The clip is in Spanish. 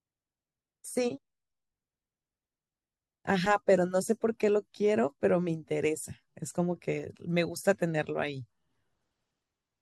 sí, ajá, pero no sé por qué lo quiero, pero me interesa. Es como que me gusta tenerlo ahí.